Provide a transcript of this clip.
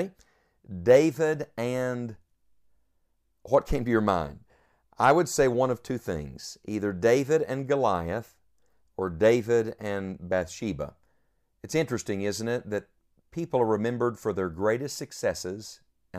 David and what came to your mind? I would say one of two things either David and Goliath or David and Bathsheba. It's interesting, isn't it, that people are remembered for their greatest successes